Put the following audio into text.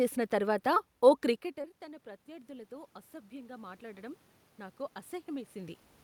చేసిన తర్వాత ఓ క్రికెటర్ తన ప్రత్యర్థులతో అసభ్యంగా మాట్లాడటం నాకు అసహ్యమేసింది.